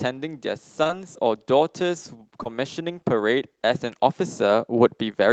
attending their sons or daughter's commissioning parade as an officer would be very